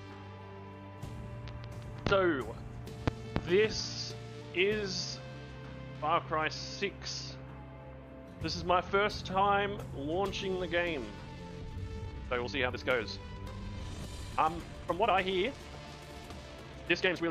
So, this is Far Cry 6. This is my first time launching the game. So we'll see how this goes. Um, from what I hear, this game's really